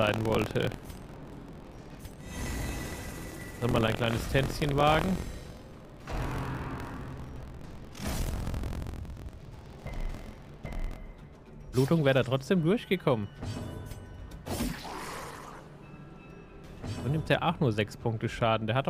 sein wollte. Sollen mal ein kleines Tänzchen wagen? Durchblutung wäre da trotzdem durchgekommen. So nimmt der auch nur 6 Punkte Schaden. Der hat